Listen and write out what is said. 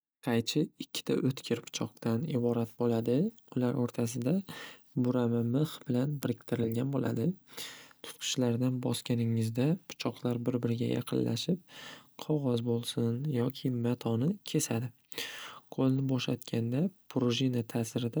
Qaychi ikkita o'tkir pichoqdan iborat bo'ladi. Ular o'rtasida burama mix bilan biriktirilgan bo'ladi. Tutqichlardan bosganingizda pichoqlar bir biriga yaqinlashib, qog'oz bo'lsin yoki matoni kesadi. Qo'lni bo'shatganda prujina tasirida